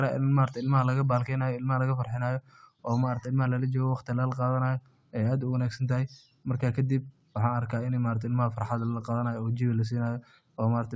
karaa in mar aragte ilmahaa laga bahalkiyeynayo laga farxinaayo oo ma aragte ilmaha lala joogayo oo waqti lala qadanayo ay aad uwanaagsantahy, marka kadib waxan arka In ilmaha farxad lala qadanayo oo jewi lasinayo oo ma aragta